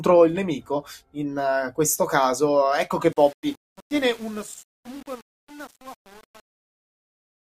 contro il nemico, in uh, questo caso, ecco che Poppy ottiene un, comunque una sua forma di sustain di